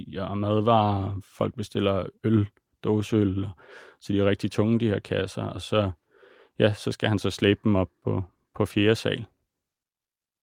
og madvarer. Folk bestiller øl, dåseøl, så de er rigtig tunge, de her kasser. Og så, ja, så skal han så slæbe dem op på, på fjerde sal.